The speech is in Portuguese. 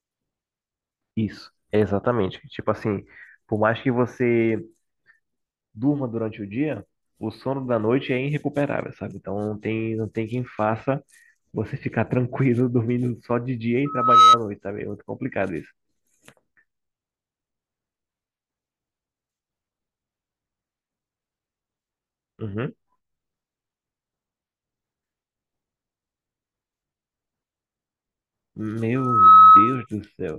Isso, exatamente. Tipo assim, por mais que você durma durante o dia, o sono da noite é irrecuperável, sabe? Então não tem, não tem quem faça você ficar tranquilo dormindo só de dia e trabalhando à noite, sabe? É muito complicado isso. Uhum. Meu Deus do céu.